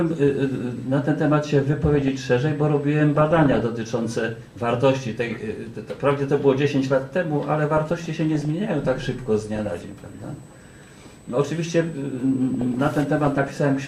na ten temat się wypowiedzieć szerzej, bo robiłem badania dotyczące wartości. Tej, to, to, to było 10 lat temu, ale wartości się nie zmieniają tak szybko z dnia na dzień, prawda? No oczywiście y, y, na ten temat napisałem